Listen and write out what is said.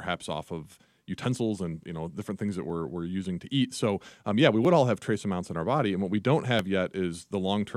perhaps off of utensils and you know different things that we're, we're using to eat so um, yeah we would all have trace amounts in our body and what we don't have yet is the long-term